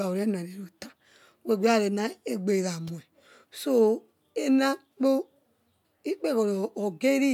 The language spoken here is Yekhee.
ovenari eroto neewearmens egbera wo so enatpo ikreeghoro